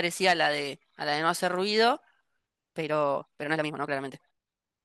parecida a la de, a la de no hacer ruido, pero, pero no es lo mismo, ¿no? Claramente.